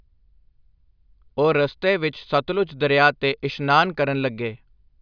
ਉਹ ਰਸਤੇ ਵਿੱਚ ਸਤਲੁਜ ਦਰਿਆ 'ਤੇ ਇਸ਼ਨਾਨ ਕਰਨ ਲੱਗੇ।